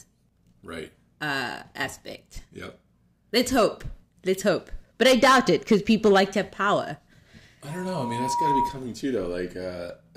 Right. Uh, aspect. Yep. Let's hope. Let's hope. But I doubt it because people like to have power. I don't know. I mean, that's got to be coming too, though. Like uh,